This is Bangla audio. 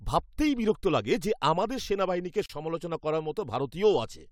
ভাবতেই বিরক্ত লাগে যে আমাদের সেনাবাহিনীকে সমালোচনা করার মতো ভারতীয়ও আছে!